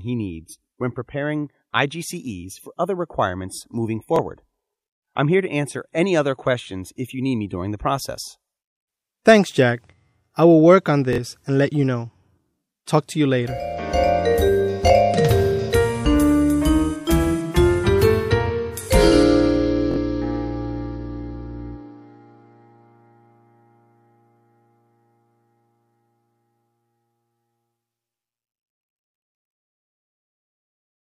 he needs when preparing IGCEs for other requirements moving forward. I'm here to answer any other questions if you need me during the process. Thanks, Jack. I will work on this and let you know. Talk to you later.